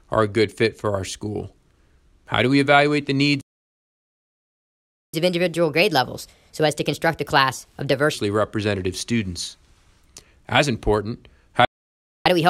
are a good fit for our school? How do we evaluate the needs of individual grade levels so as to construct a class of diversely representative students? As important, how do we help